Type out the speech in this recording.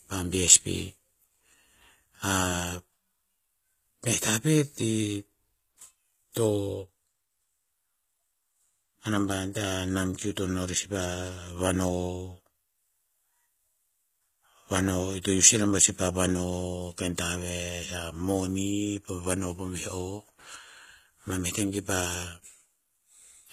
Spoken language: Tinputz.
pa bsp. A meh tah pet, i to, a naban ta a nam kiu to no rer si pa vano- vano i to use ire buer sih pa vano ken tah veh sa, moni, pa vano po meh o. Ma meh tem kipa